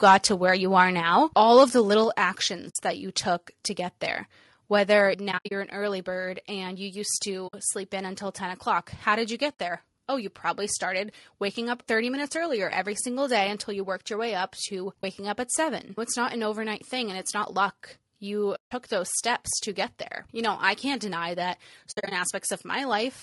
got to where you are now, all of the little actions that you took to get there whether now you're an early bird and you used to sleep in until 10 o'clock. How did you get there? Oh, you probably started waking up 30 minutes earlier every single day until you worked your way up to waking up at seven. It's not an overnight thing and it's not luck you took those steps to get there. You know, I can't deny that certain aspects of my life